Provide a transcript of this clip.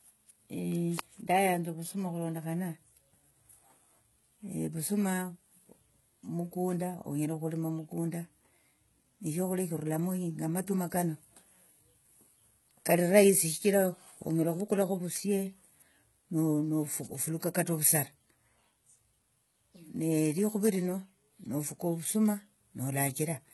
ndayanza ovusuma okhulondakhana ovusuma mukunda onyala okhulima mukunda ne shokhulia shirulamo shinga amatuma kano kali rahisi shichira onyala khuvukulakho ovusie nofu ofuluka kata ovusara likhuvi lino nofuka ovusuma nolachira